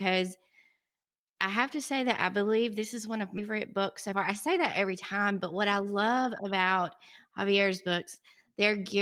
because I have to say that I believe this is one of my favorite books so far. I say that every time, but what I love about Javier's books, they're geared